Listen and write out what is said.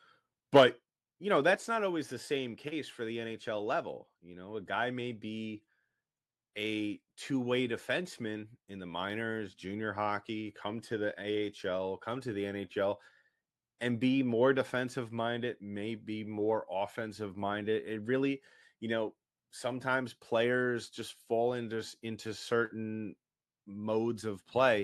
But you know, that's not always the same case for the NHL level. You know, a guy may be a two way defenseman in the minors, junior hockey, come to the AHL, come to the NHL, and be more defensive minded, maybe more offensive minded. It really, you know, sometimes players just fall into into certain modes of play,